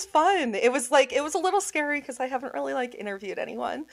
fun. It was like, it was a little scary because I haven't really like interviewed anyone.